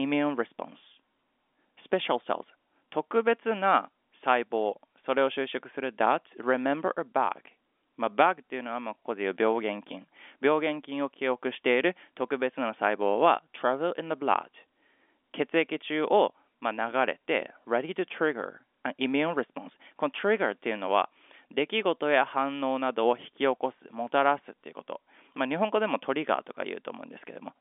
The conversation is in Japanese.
immune response. Special cells 特別な細胞、それを収縮する that remember a bug まあ、バグっていうのは、まあ、ここでいう病原菌。病原菌を記憶している特別な細胞は travel in the blood。血液中を、まあ、流れて ready to trigger。immune response この trigger っていうのは出来事や反応などを引き起こすもたらすっていうこと、まあ、日本語でもトリガーとか言うと思うんですけども、